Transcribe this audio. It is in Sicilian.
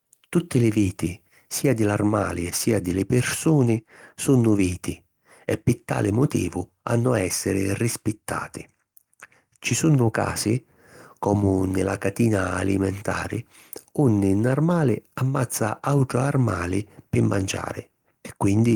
Tutti li viti, sia di l'armali e sia di li pirsuni, sunnu viti e pi tali motivu hannu a èssiri rispittati. Ci sunnu casi, comu nni la catina alimentari, unni 'n armali ammazza àutri armali pi manciari e quindi